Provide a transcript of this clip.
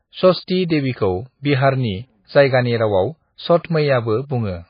षष्ठी देवीखौ बिहारनि जायगानि रावाव छठ मैयाबो बुंङो ।